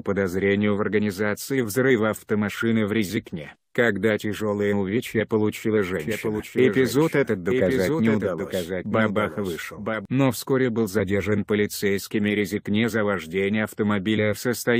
подозрению в организации взрыва автомашины в Резекне, когда тяжелые увечья получила женщина. Эпизод этот доказать не удалось. Бабаха вышел, но вскоре был задержан полицейскими Резекне за вождение автомобиля в состоянии